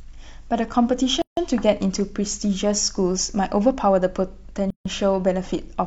but the competition to get into prestigious schools might overpower the potential benefits